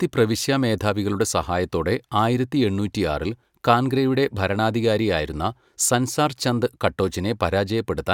പ്രവിശ്യാ മേധാവികളുടെ സഹായത്തോടെ ആയിരത്തി എണ്ണൂറ്റിയാറിൽ കാൻഗ്രയുടെ ഭരണാധികാരിയായിരുന്ന സൻസാർ ചന്ദ് കട്ടോച്ചിനെ പരാജയപ്പെടുത്താൻ